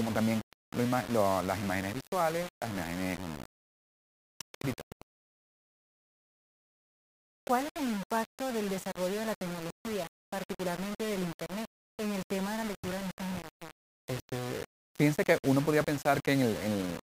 como también las imágenes visuales, las imágenes mm, escritas. ¿Cuál es el impacto del desarrollo de la tecnología, particularmente del Internet, en el tema de la lectura en estas generaciones? Este, fíjense que uno podría pensar que en el,